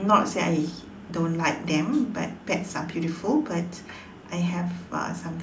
not say I don't like them but pets are beautiful but I have uh some